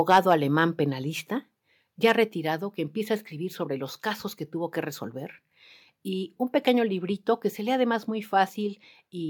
abogado alemán penalista, ya retirado, que empieza a escribir sobre los casos que tuvo que resolver. Y un pequeño librito que se lee además muy fácil y